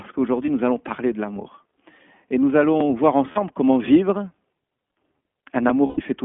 parce qu'aujourd'hui nous allons parler de l'amour. Et nous allons voir ensemble comment vivre un amour fait